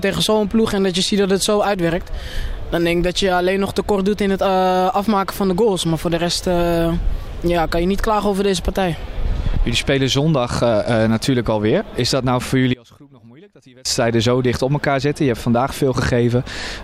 tegen zo'n ploeg en dat je ziet dat het zo uitwerkt. Dan denk ik dat je alleen nog tekort doet in het afmaken van de goals. Maar voor de rest ja, kan je niet klagen over deze partij. Jullie spelen zondag uh, uh, natuurlijk alweer. Is dat nou voor jullie als groep nog moeilijk dat die wedstrijden zo dicht op elkaar zitten? Je hebt vandaag veel gegeven